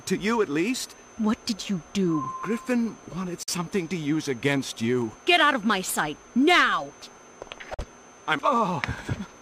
to you at least. What did you do? Griffin wanted something to use against you. Get out of my sight, now! I'm... Oh!